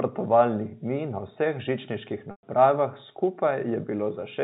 obratovalnih dni na vseh žičniških napravah skupaj je bilo za